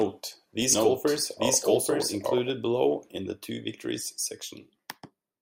Note: These golfers are also included below in the "Two victories" section.